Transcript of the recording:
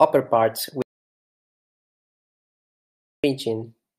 upperparts with fringing.